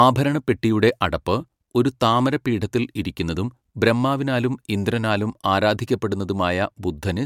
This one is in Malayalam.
ആഭരണ പെട്ടിയുടെ അടപ്പ്, ഒരു താമര പീഠത്തിൽ ഇരിക്കുന്നതും ബ്രഹ്മാവിനാലും ഇന്ദ്രനാലും ആരാധിക്കപെടുന്നതുമായ ബുദ്ധനെ